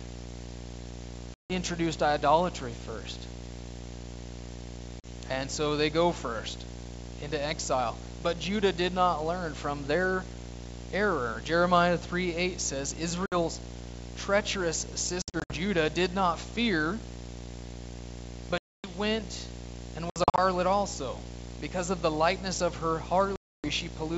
introduced idolatry first. And so they go first into exile. But Judah did not learn from their error. Jeremiah 3 8 says, Israel's treacherous sister Judah did not fear, but went and was a harlot also. Because of the lightness of her harlotry, she polluted